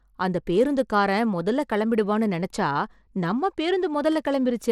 அந்த பேருந்துக்காரன் மொதல்ல கெளம்பிடுவான்னு நெனச்சா, நம்ம பேருந்து மொதல்ல கெளம்பிருச்சே...